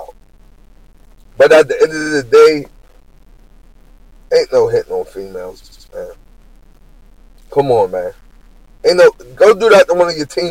But at the end of the day, ain't no hitting on females, man. Come on, man. Ain't no go do that to one of your